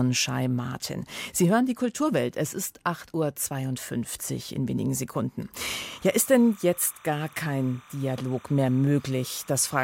Shai Martin. Sie hören die Kulturwelt. Es ist 8.52 Uhr in wenigen Sekunden. Ja, ist denn jetzt gar kein Dialog mehr möglich? Das fragen